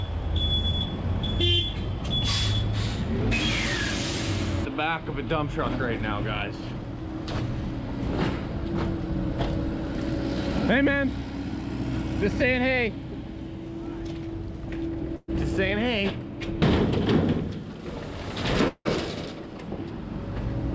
a dump truck right now, guys. Hey, man. Just saying hey. Just saying hey.